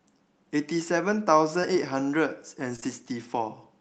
eighty seven thousand eight hundred and sixty four